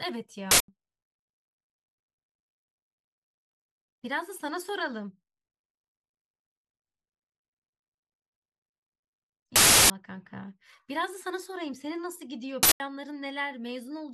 Evet ya. Biraz da sana soralım. İnşallah kanka. Biraz da sana sorayım. Senin nasıl gidiyor? Planların neler? Mezun